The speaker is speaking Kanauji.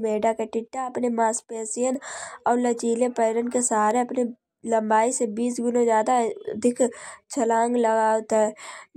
मेंढ़क है। टिटढा अपनी मांसपेशियौर लचीलेपन के सहारे अपनी लम्बाई से बीस गुणों ज्यादा से अधिक छलांग लगावत है।